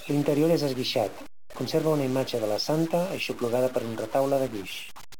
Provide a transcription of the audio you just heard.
L'interior és enguixat; conserva una imatge de la santa, aixoplugada per un retaule de guix.